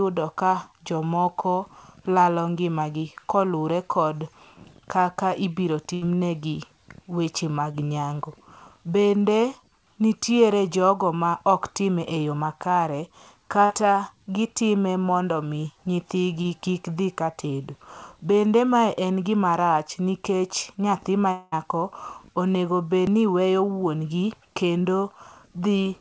ka jomoko lalo ngimagi koluwre kod kaka ibiro timnegi weche mag nyango. Bende nitiere jogo ma oktime e yo makare kata gitime mondo omi nyithigi kik dhi katedo. Bende mae en gima rach nikech nyathi manyako onego bedni weyo wuongi kendo dhi